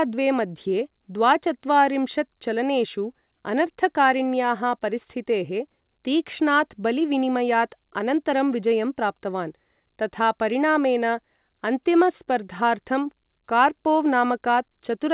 द्वे मध्ये, द्वाचत्वारिंशत् चलनेषु अनर्थकारिण्याः परिस्थितेः, तीक्ष्णात् बलि विनिमयात् अनन्तरं विजयं प्राप्तवान् तथा परिणामेन अन्तिम स्पर्धार्थं कार्पोव् नामकात्